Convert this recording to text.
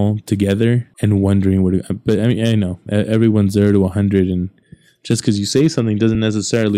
together and wondering what. but I mean, I know everyone's zero to hundred, and just because you say something doesn't necessarily